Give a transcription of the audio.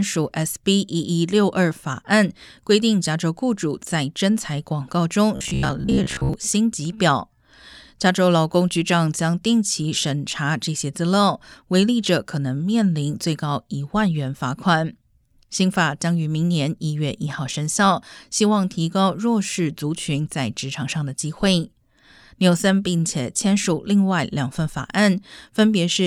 署 S B 一一六二法案，规定加州雇主在征才广告中需要列出薪级表。加州劳工局长将定期审查这些资料，违例者可能面临最高一万元罚款。新法将于明年一月一号生效，希望提高弱势族群在职场上的机会。纽森，并且签署另外两份法案，分别是